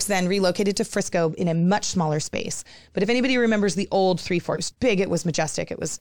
then relocated to Frisco in a much smaller space. But if anybody remembers the old Three Forks, was big, it was majestic, it was